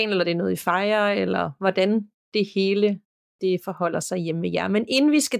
eller det er noget, I fejrer, eller hvordan det hele det forholder sig hjemme med jer. Men inden vi skal